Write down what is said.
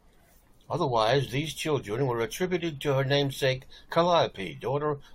Otherwise these children were attributed to her namesake Calliope, daughter